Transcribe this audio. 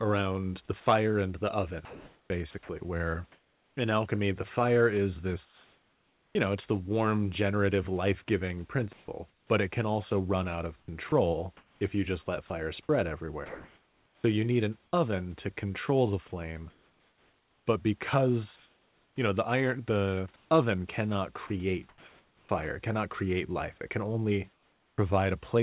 around the fire and the oven, basically, where in alchemy, the fire is this, you know, it's the warm, generative, life giving principle, but it can also run out of control if you just let fire spread everywhere. So you need an oven to control the flame. But because, you know, the iron, the oven cannot create fire, it cannot create life, it can only provide a place